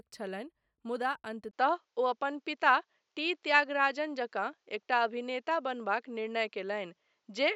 छलनि मुदा अन्ततः ओ अपन पिता टी. त्यागराजन जकाँ एकटा अभिनेता बनबाक निर्णय कयलनि, जे